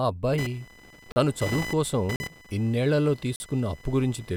అబ్బాయి తన చదువు కోసం ఇన్నేళ్ళలో తీసుకున్న అప్పు గురించి